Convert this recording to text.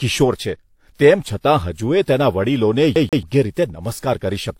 કિશોર છે, તેમ છતાં હજુય તેના વડીલોને યોગ્ય રીતે નમસ્કાર કરી શકતો